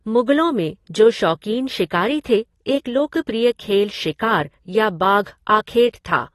मुगलों में, जो शौकीन शिकारी थे, एक लोकप्रिय खेल शिकार या बाघ आखेट था।